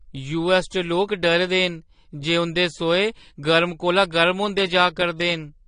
US च लोक डरे दे न जे उंʼदे सोहे गर्म कोला गर्म होंदे जा करदे न।